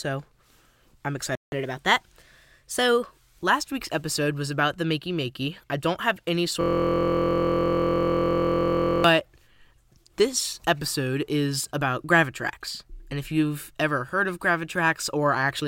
so I'm excited about that. So, last week's episode was about the Makey Makey. I don't have any sort but this episode is about Gravitrax. And if you've ever heard of Gravitrax, or I actually